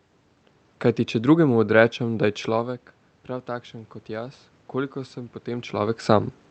Kajti če drugemu odrečem, da je človek, prav takšen kot jaz, koliko sem potem človek sam?